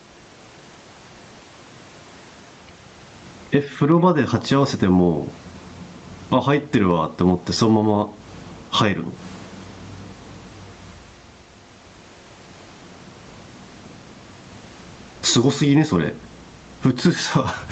え、風呂場で鉢合わせても、あ、入ってるわって思ってそのまま入るの。すごすぎね、それ。普通さ、